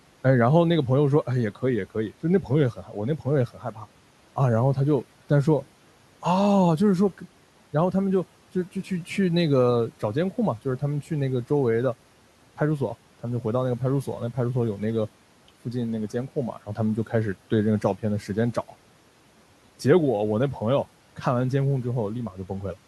哎，然后那个朋友说，哎，也可以，也可以，就那朋友也很害，我那朋友也很害怕啊，然后他就但说，哦，就是说，然后他们就就就去去那个找监控嘛，就是他们去那个周围的派出所，他们就回到那个派出所，那派出所有那个附近那个监控嘛，然后他们就开始对这个照片的时间找，结果我那朋友看完监控之后立马就崩溃了，